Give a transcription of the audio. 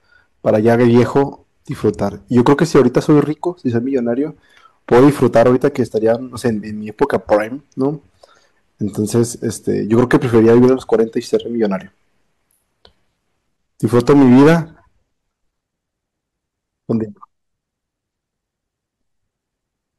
para ya de viejo disfrutar. Y yo creo que si ahorita soy rico, si soy millonario, puedo disfrutar ahorita que estaría, no sé, en, en mi época prime, ¿no? Entonces, este, yo creo que preferiría vivir a los 40 y ser millonario. Disfruto mi vida donde